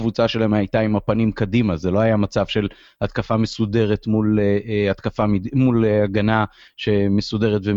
הקבוצה שלהם הייתה עם הפנים קדימה, זה לא היה מצב של התקפה מסודרת מול, אה, אה, התקפה מד... מול אה, הגנה שמסודרת